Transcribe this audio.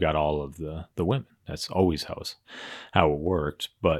got all of the the women that's always how, how it worked. But